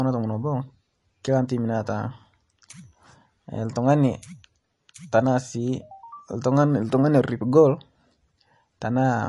tugana tomon oboo kila team neata ltungani tanaa sii ltungani orip gool tanaa